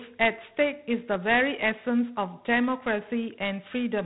at stake is the very essence of democracy and freedom